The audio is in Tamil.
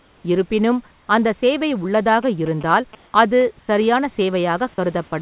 இருப்பினும், அந்த சேவை உள்ளதாக இருந்தால், அது சரியான சேவையாகக் கருதப்படும்.